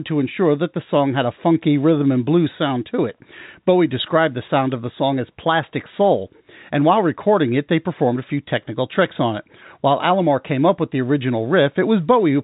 to ensure that the song had a funky rhythm and blues sound to it. Bowie described the sound of the song as plastic soul, and while recording it, they performed a few technical tricks on it. While Alomar came up with the original riff, it was Bowie who